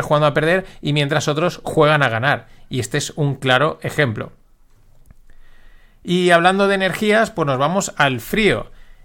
jugando a perder y mientras otros juegan a ganar. Y este es un claro ejemplo. Y hablando de energías, pues nos vamos al frío.